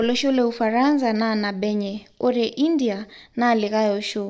Olosho le Ufaransa na nabo enye ore India na likae osho.